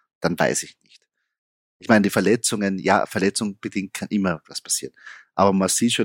dann weiß ich nicht. Ich meine, die Verletzungen, ja, Verletzung bedingt kann immer was passieren. Aber man sieht schon